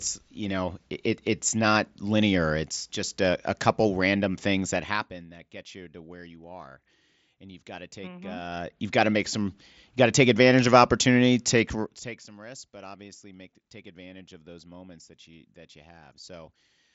it's you know it it's not linear it's just a, a couple random things that happen that get you to where you are and you've got to take mm-hmm. uh, you've got to make some you got to take advantage of opportunity take take some risks but obviously make take advantage of those moments that you that you have so